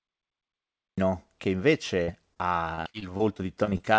piuttosto truffaldino che invece ha il volto di Tony